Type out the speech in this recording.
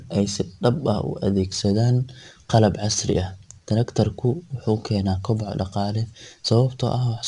ay si dhab ah u adeegsadaan qalab casri ah. Traktorka wuxuu keenaa koboc dhaqaale sababtoo ah